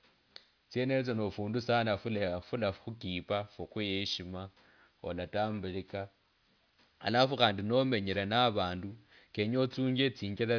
tsinotsyo no fundu sana fulee fulakhakipa khukhweheshima olatambulika alafu khandi nomenyire na vandu kenye otsunge tsinjira